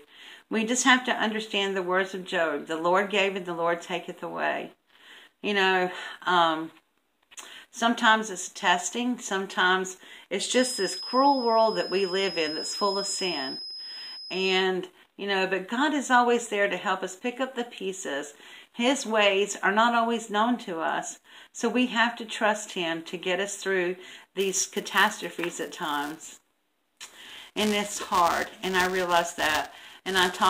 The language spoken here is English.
We just have to understand the words of Job the Lord gave and the Lord taketh away. You know, um, Sometimes it's testing, sometimes it's just this cruel world that we live in that's full of sin. And, you know, but God is always there to help us pick up the pieces. His ways are not always known to us, so we have to trust Him to get us through these catastrophes at times. And it's hard, and I realize that. And I talk